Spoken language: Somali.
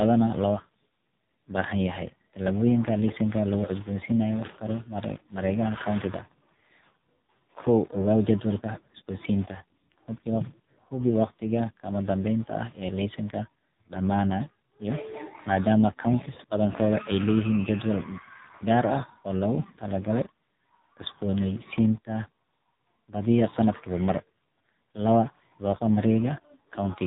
badanaa loo baahan yahay Tallaabooyinka Laysanka Loogu Cusboonaysiin Karo Mareegaha County-da 1.Ogow Jadwalka Cusboonaysiinta Hubi waqtiga kama dambaysta ah ee laysankaagu dhamaanayo, maadaama counties badankood ay leeyihiin jadwal gaar ah oo loogu talagalay cusboonaysiinta badiyaa sanadkiiba mar 2 Booqo Mareegaha County-ga